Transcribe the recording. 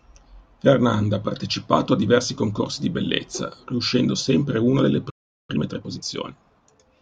Fernanda partecipato a diversi concorsi di bellezza, riuscendo sempre una delle prime tre posizioni.